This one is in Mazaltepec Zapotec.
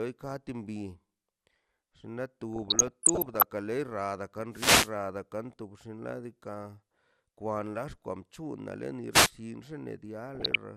loi kanti bi xna tublo tubda aka lei da ri ridada kanto porx xinladika kwan lax kwan bchuu le na woxi waliab per